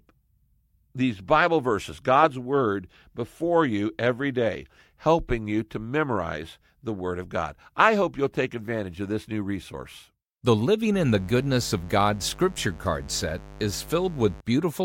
these Bible verses, God's Word, before you every day, helping you to memorize the Word of God. I hope you'll take advantage of this new resource. The Living in the Goodness of God scripture card set is filled with beautiful